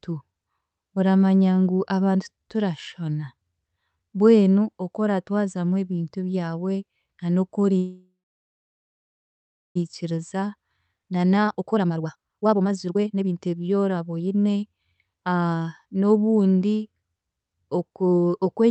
oramanya ngu abantu titurashana, mbwenu oku oratwazamu ebintu byawe, na n'oku oriikiriza na n'oku oramarwa, waaba omazirwe n'ebintu ebyoraba oine n'obundi oku- oku